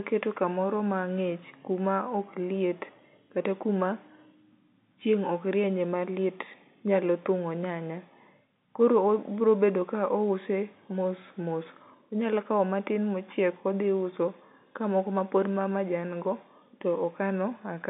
keto kamoro ma ng'ich, kuma ok liet kata kuma chieng' ok rienye ma liet nyalo thing'o nyanya. Koro obro bedo ka ouse mos mos, onyalo kawo matin mochiek odhi uso, ka moko mapod ma majan go to okano